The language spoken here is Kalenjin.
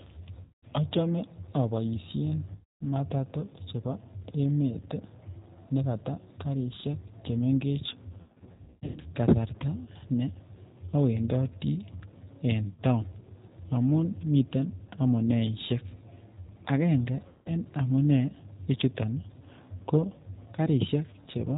Ochome o boishen matatu chebo emet nekata garishek chemegech en kasarta ne owendoti en toun amun miten amuneishek, angenge en amune ichuton ko garishek chebo